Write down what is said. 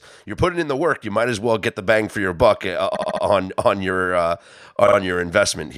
you're putting in the work. You might as well get the bang for your buck uh, on, on, your, uh, on your investment